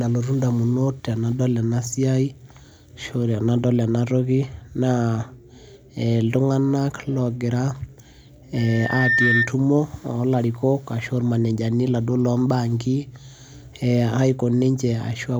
nalotu indamunot tenadol enasiai, ashu tenadol enatoki, naa iltung'anak logira atii entumo olarikok, ashu ormanejani laduo lo bankii, eh aiko ninche ashu